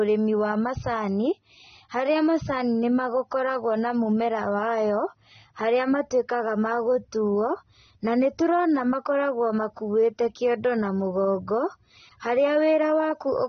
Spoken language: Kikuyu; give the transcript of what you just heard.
ũrĩmi wa macani. Harĩa macani nĩmagĩkoragwo na mũmera wayo, harĩa matuĩkaga ma gũtuo. Na nĩtũrona makoragwo makuĩte kĩondo na mũgongo, harĩa wĩra waku